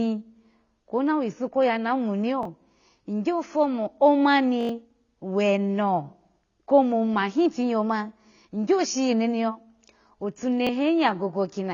kwo na weipukoya na muni yo bagyofo mo ommi weno ko momahi piyoma igyo shi eno ni yo otunehe hi ya gogo eno ni kin